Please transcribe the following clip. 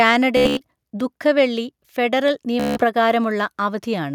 കാനഡയിൽ ദുഃഖവെള്ളി ഫെഡറൽ നിയമപ്രകാരമുള്ള അവധിയാണ്.